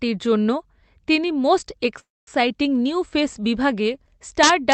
জন্য তিনি ‘most exciting new face’ বিভাগে স্টারডাস্ট